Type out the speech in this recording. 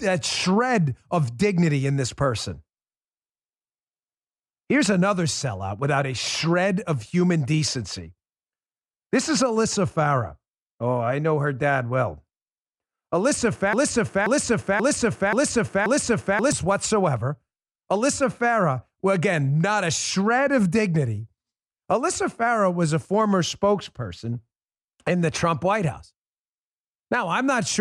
a shred of dignity in this person. Here's another sellout without a shred of human decency. This is Alyssa Farah. Oh, I know her dad well. Alyssa Farah, whatsoever. Alyssa Farah, well, again, not a shred of dignity. Alyssa Farah was a former spokesperson in the Trump White House. Now, I'm not sure